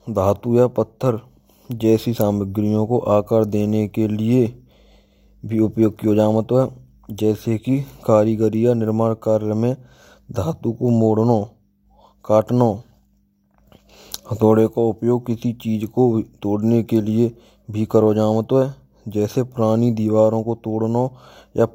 dhaatu ya patthar jaisee saamagree ko aakaar dene ke lie bhi upayog kiyo Javat hay. Jaise ki kaareegari ya nirmaan kaary mein dhatu ko modno, katno. Hathauda ke upyog kisi cheej ko todne ke liye bhi kro javat